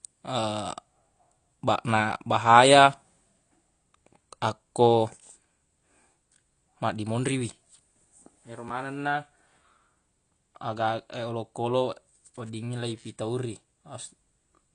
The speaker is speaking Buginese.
ba- ma- bahaya akko maddimonri wi ero manenna aga olokoloq weddingnge leipittori as-